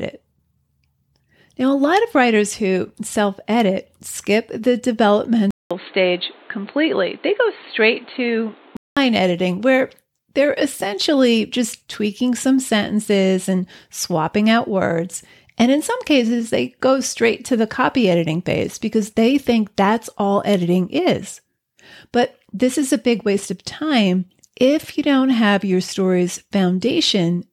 edit. Now, a lot of writers who self edit skip the developmental stage completely. They go straight to line editing, where they're essentially just tweaking some sentences and swapping out words. And in some cases, they go straight to the copy editing phase because they think that's all editing is. But this is a big waste of time if you don't have your story's foundation